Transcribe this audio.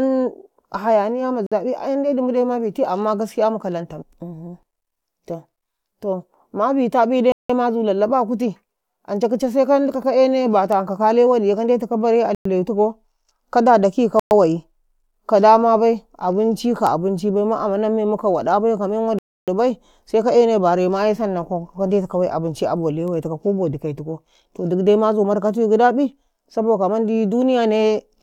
"yantin"yan mema ai dai dumu dai ma biti amma jire mu kala tamubai to ma biti dai ma markatui macin macin ance kice sai kandika ka ene batau kale waɗi kabare a lewitkau ka dadaki jka wayi bai waɗa ka waɗabi ka men waɗi bai, sai ka ene sanna ka ndetu ka wai waɗa abo lewaitikau ko dikaitikau dumu dai mzu markatai gidam domacin kuwa baimalai